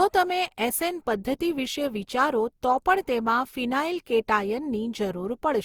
તમે એસએન પદ્ધતિ વિશે વિચારો તો પણ તેમાં ફિનાઇલ કેટાયનની જરૂર પડશે.